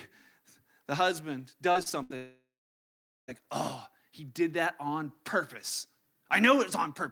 the husband does something, oh, he did that on purpose. I know it was on